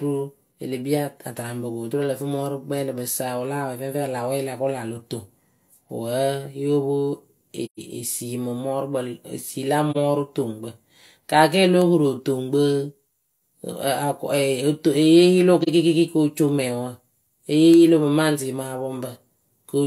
oturu e le kpii at atɨraŋpǝ ko oturu ǝ lǝ fɨ mɔɔrʊkpɛɛlɩkpɨsa wɨ láa wɛɛ fɛŋfɛŋ a la wɛɛ la kʊla lo toŋ. Wǝ́ yóo pwo esii mɨ mɔɔrʊ esii la mɔɔrʊtoŋkpǝ. Kaa ke o lóo koru otoŋ kpɨɨ, ǝ a kɔ ɛɛ e yee yɩlɩʊ kɩɩkɩ kɩɩkɩ kɩɩkɩ ko co mɛŋwǝ, e yee yɩlɩʊ mɨ maŋtɩɩ mɨ apɔŋpǝ. Ko